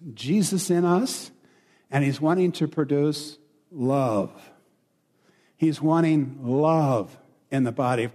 Jesus in us, and he's wanting to produce love. He's wanting love in the body of